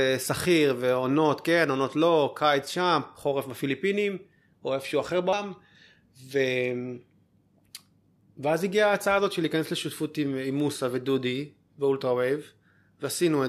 שכיר ועונות כן, עונות לא, קיץ שם, חורף בפיליפינים, או איפשהו אחר בעולם. ו... ואז הגיעה ההצעה הזאת של להיכנס לשותפות עם, עם מוסה ודודי ואולטרה וייב, ועשינו את